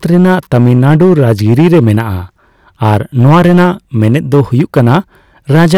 ᱨᱮᱱᱟᱜ ᱛᱟᱢᱤᱞᱱᱟᱲᱩ ᱨᱟᱡᱜᱤᱨᱤ ᱨᱮ ᱢᱮᱱᱟᱜᱼᱟ ᱟᱨ ᱱᱚᱣᱟ ᱨᱮᱱᱟᱜ ᱢᱮᱱᱮᱫ ᱫᱚ ᱦᱩᱭᱩᱜ ᱠᱟᱱᱟ